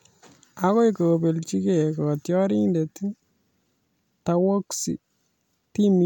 Agoi kobeljigei kotiorindet Tarkowski